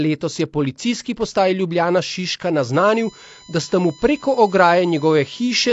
letos je Policijski postaji Ljubljana Šiška naznanil, da sta mu preko ograje njegove hiše